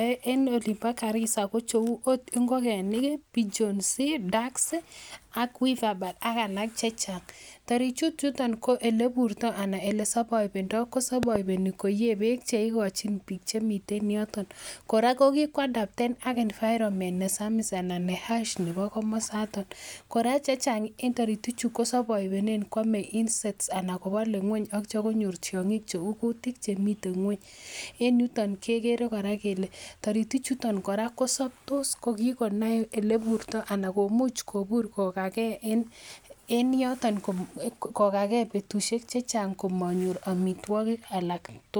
en olin bo Garissa ko cheu ot ngokenik ih pigeons, ducks ak weaver birds ak alak chechang taritik chuton ko eleburtoo anan elesovoivendoo ko kosovoiveni keyee beek kokochin biik chemiten yoton kora ko kikoadapten ak environment nesamis ana ne harsh nebo komosaton kora chechang en taritik chu kosovoivenen koame insects anan kobole ng'weny ak itya konyor tiong'ik cheu kutik chemiten ng'weny en yuton kekere kora kele toritik chuton kora kosoptos kokikonai eleburtoo ana komuch kobur kokagee en yoton kokagee betusiek chechang kogagee komonyor amitwogik alak